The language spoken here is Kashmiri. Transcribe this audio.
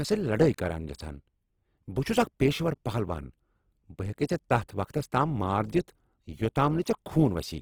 مےٚ سۭتۍ لڑٲے کرٕنۍ یژھان؟ بہٕ چھس اکھ پیشور پہلوان! بہٕ ہیکے ژٕ تتھ وقتس تام مار دتھ یوٚتام نہٕ ژےٚ خون وسی۔